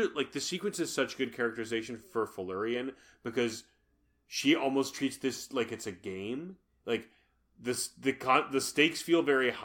like the sequence is such good characterization for Felurian because she almost treats this like it's a game. Like this, the con- the stakes feel very